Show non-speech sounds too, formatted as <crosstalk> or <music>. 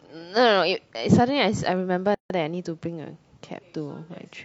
<noise> suddenly I I remember that I need to bring a cap to my trip